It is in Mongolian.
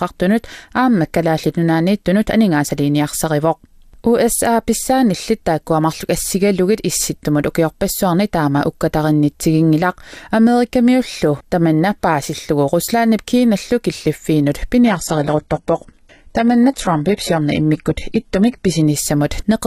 ааммаккалааллитунаанниттунут анингаасалиниарсаривоқ USA писсааниллаттаакку амарлук ассигаллугит исситтумут укиорпассуарни таама уккатариннитсигингилақ америкамиуллу таманна паасиллугу руслаанап киналлу киллиффиинут пиниарсарилеруттарпоқ таманна Трумпипсиарни иммиккут иттумик писиниссамут